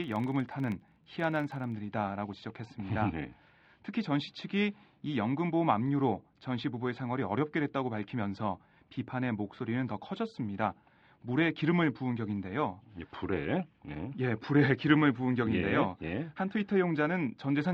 연금을 타는 희한한 사람들이다라고 지적했습니다. 네. 특히 전씨 측이 이 연금보험 압류로 전씨 부부의 생활이 어렵게 됐다고 밝히면서 비판의 목소리는 더 커졌습니다. 물에 기름을 부은 격인데요. 예, 불에 예. 예. 불에 기름을 부은 격인데요. 예, 예. 한 트위터 이용자는 전 재산